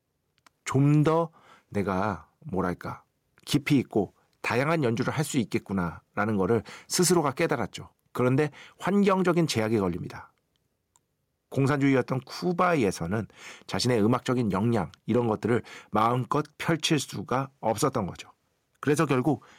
좀 더 내가 뭐랄까 깊이 있고 다양한 연주를 할 수 있겠구나라는 거를 스스로가 깨달았죠. 그런데 환경적인 제약에 걸립니다. 공산주의였던 쿠바에서는 자신의 음악적인 역량 이런 것들을 마음껏 펼칠 수가 없었던 거죠. 그래서 결국